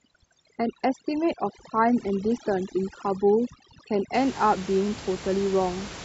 an estimate of time and distance in Kabul can end up being totally wrong